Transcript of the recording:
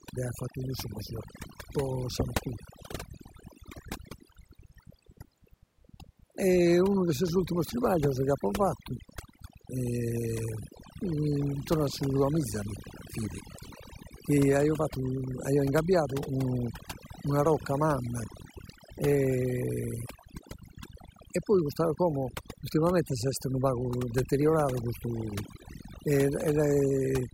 de aer fattu cussu pro sos pro sa natura. E unu de sos ultimos trapaglios chi apo fattu intorno a su duamiza mi fit, chi aio fattu, aia ingabbiadu un una rocca manna e poi custa como ultimamente s'est unu pagu deteriorata custu e